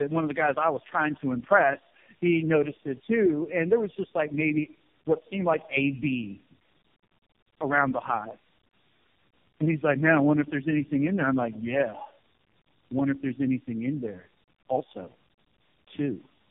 one of the guys I was trying to impress, he noticed it too. And there was just like maybe what seemed like a bee around the hive. And he's like, man, I wonder if there's anything in there. I'm like, yeah. Wonder if there's anything in there also, too.